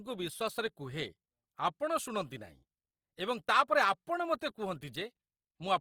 ବିଶ୍ୱାସରେ କୁହେ, ଆପଣ ଶୁଣନ୍ତି ନାହିଁ, ଏବଂ ତା'ପରେ ଆପଣ ମୋତେ କୁହନ୍ତି ଯେ ମୁଁ